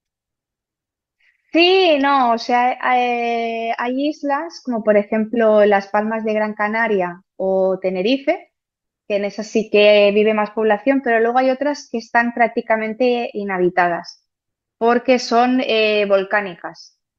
sí, no, o sea, eh, hay islas como por ejemplo las Palmas de Gran Canaria o Tenerife que en esas sí que vive más población, pero luego hay otras que están prácticamente inhabitadas porque son eh, volcánicas.